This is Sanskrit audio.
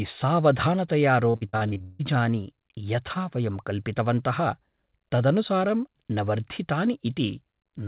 सावधानतया रोपितानि बीजानि यथा वयं कल्पितवन्तः तदनुसारं न वर्धितानि इति